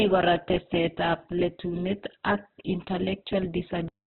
kora teseet ab letuneet ak intellectul disability